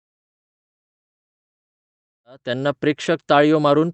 जेन्ना केन्ना सर्जनशीलताय दाखयता तेन्ना प्रेक्षक ताळयो मारून